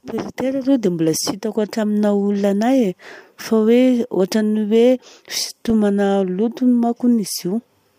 aspiratera aloha dia mbola tsitako hatramin'ny naha olona anahy e. Fa hoe- ohatran'ny hoe isintomana loto hono manko hono izy io.